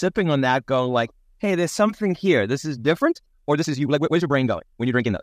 sipping on that, going like, "Hey, there's something here. This is different, or this is you." Like, wh- where's your brain going when you're drinking those?